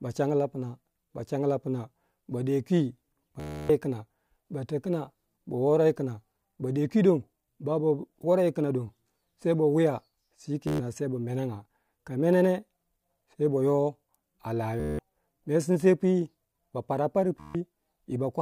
ba changla pna ba changla pna, ba de kwi ba yikina ba ta kina ba wora yi kna ba de kwi dong baba wora yikna don sai ba wiya sai ba mena cikenan, ka mene sai ba ywa a layau, mer sissei pwi ba para par pwi yi